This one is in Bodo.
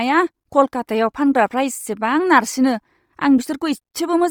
हाया कलकतायाव फानग्राफ्रा इसेबां नारसिनो। आं बिसोरखौ इसेबो